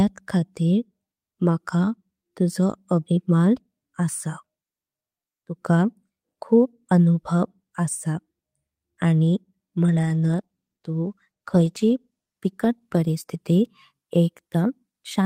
त्यात खातीर माका तुजो अभिमान आस। तुका खूप अनुभव आस आणि म्हणानत। तु खयचिय परिस्थीती एकदाम